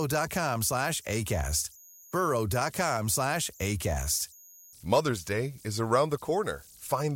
burrow.com slash ACAST. burrow.com slash ACAST. Mother's Day is around the corner. Find